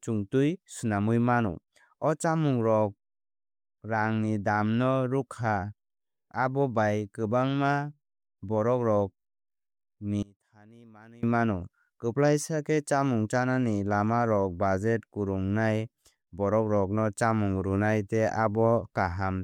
muchungtwi swnamwi mano. O chongmungrok rok rang ni dam no rwkha abo bai kwbangma bohrokrok ni thani manwi mano. Kwplaisa khe chámung chánani lamarok budget kwrwngnai borokrokno chámung rwnai tei abo kaham